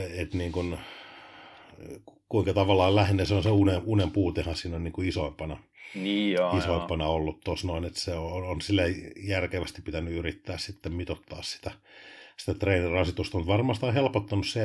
et, niin kuin, kuinka tavallaan lähinnä se on se unen, unen puutehan siinä on niin kuin isoimpana, niin joo, isoimpana joo. ollut tuossa noin, että se on, on sille järkevästi pitänyt yrittää sitten mitottaa sitä, sitä treenirasitusta, mutta varmasti on helpottanut se,